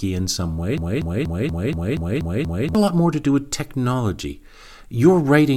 in some ways, a lot more to do with technology. Your writing